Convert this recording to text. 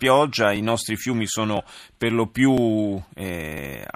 pioggia, i nostri fiumi sono per lo più eh, a